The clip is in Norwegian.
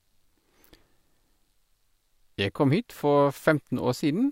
Jeg kom hit for femten år siden